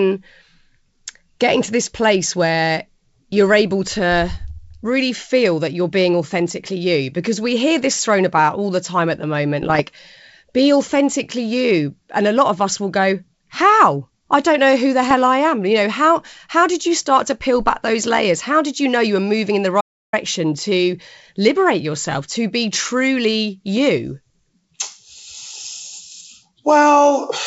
in getting to this place where you're able to really feel that you're being authentically you because we hear this thrown about all the time at the moment like be authentically you and a lot of us will go how i don't know who the hell i am you know how how did you start to peel back those layers how did you know you were moving in the right direction to liberate yourself to be truly you well